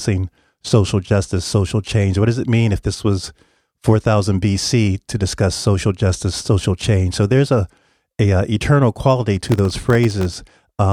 social justice, social change. What does it mean if this was 4000 BC to discuss social justice, social change? So there's a, a, uh, eternal quality to those phrases. Uh,